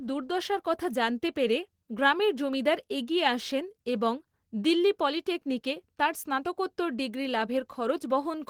দুর্দশার কথা জানতে পেরে গ্রামের জমিদার এগিয়ে আসেন এবং দিল্লী পলিটেকনিকে তাঁর স্নাতকোত্তর ডিগ্রী লাভের খরচ বহন